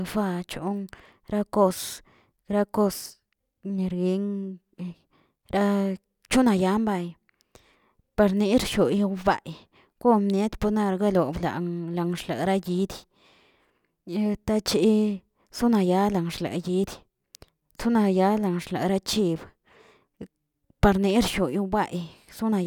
defab chon rakos rakos nerieng ra chonayan bay parnil jsholowbaay kom miet ponar guelob lang langshlarayid- yid tachi sonan yaa lan yaa xlid, sonan yaa lan xlarachib, parnejshio lowbay zona